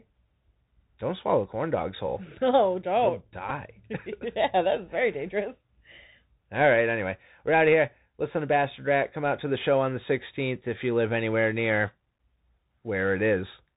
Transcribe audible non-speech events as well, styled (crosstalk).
Don't swallow corn dogs whole. (laughs) No, don't. You'll die. (laughs) yeah, that's very dangerous. All right, anyway, we're out of here. Listen to Bastard Rat. Come out to the show on the 16th if you live anywhere near where it is